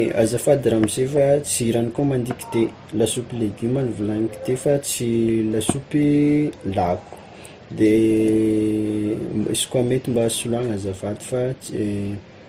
azafady ramose fa tsy raha nikômandiky ty, lasopy legioma nivolaniko teo fa tsy lasopy lako de izy koa mety mba soloagna azafady tsy